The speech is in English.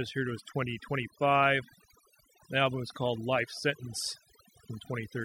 just heard was 2025. The album is called Life Sentence from 2013.